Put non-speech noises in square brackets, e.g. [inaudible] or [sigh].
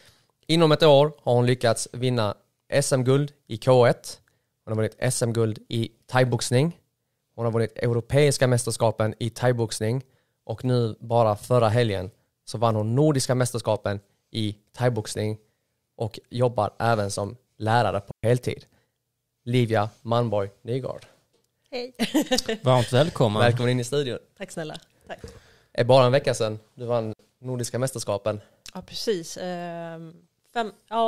Inom ett år har hon lyckats vinna SM-guld i K1. Hon har vunnit SM-guld i thaiboxning. Hon har vunnit Europeiska mästerskapen i thaiboxning och nu bara förra helgen så vann hon Nordiska mästerskapen i thaiboxning och jobbar även som lärare på heltid. Livia Manborg Nygard. Hej. [laughs] Varmt välkommen. Välkommen in i studion. Tack snälla. Tack. är bara en vecka sedan du vann Nordiska mästerskapen. Ja, precis. Ehm, fem,